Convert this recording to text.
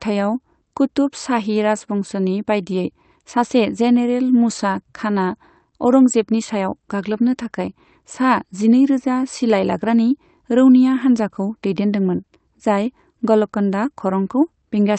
माइथायाव, कुतुब शाही राजवंशनि बायदियै सासे जेनेरेल मूसा खाना औरंगजेबनि सायाव गाग्लोबनो थाखाय सा जिनैरोजा सिलाय लाग्रानि रौनिया हानजाखौ दैदेनदोंमोन, जाय ग'लकन्डा खरंखौ बेंगासिनो